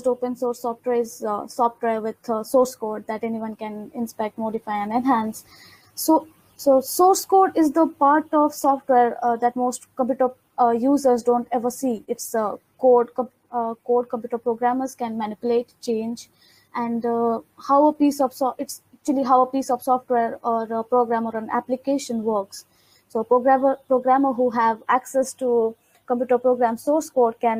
open source software is uh, software with uh, source code that anyone can inspect, modify, and enhance. So, so source code is the part of software uh, that most computer uh, users don't ever see. It's code uh, code computer programmers can manipulate, change, and uh, how a piece of so it's actually how a piece of software or a program or an application works. So programmer programmer who have access to computer program source code can